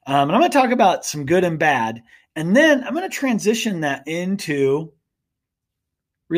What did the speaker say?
Um, and I'm going to talk about some good and bad, and then I'm going to transition that into